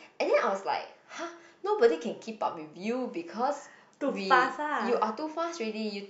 and then I was like !huh! nobody can keep up with you because we you are too fast already you